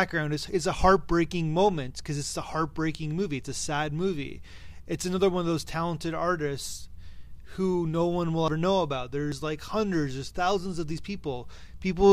background is, is a heartbreaking moment because it's a heartbreaking movie. It's a sad movie. It's another one of those talented artists who no one will ever know about. There's like hundreds, there's thousands of these people. People who